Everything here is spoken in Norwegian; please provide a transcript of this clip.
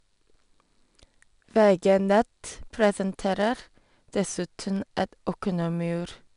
VG Nett presenterer dessuten et Økonomiur.